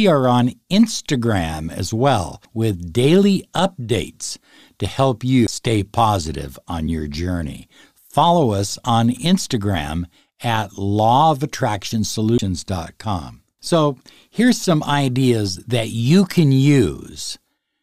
are on Instagram as well with daily updates to help you stay positive on your journey. Follow us on Instagram at lawofattractionsolutions.com. So here's some ideas that you can use